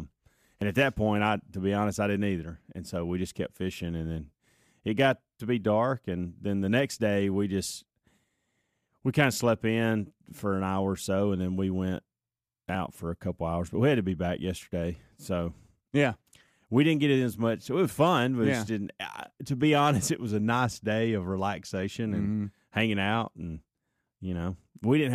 and at that point, I to be honest, I didn't either. And so we just kept fishing, and then it got to be dark, and then the next day we just we kind of slept in for an hour or so, and then we went out for a couple hours. But we had to be back yesterday, so yeah, we didn't get it as much. It was fun, but yeah. didn't. Uh, to be honest, it was a nice day of relaxation and mm-hmm. hanging out, and you know, we didn't